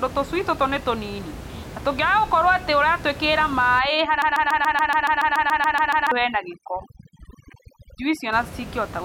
tũcui tũtũ nĩtũ nini, na tũngĩaga gũkorwo atĩ ũratwĩkĩrĩra maĩ harĩa hena gĩko, njui icio ona citingĩhota